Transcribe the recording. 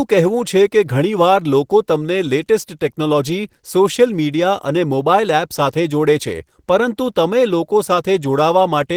કહેવું છે કે ઘણી વાર લોકો તમને લેટેસ્ટ ટેક્નોલોજી, સૉશિયલ મિડિયા અને મોબાઇલ ઍપ સાથે જોડે છે, પરંતુ તમે લોકો સાથે જોડાવા માટે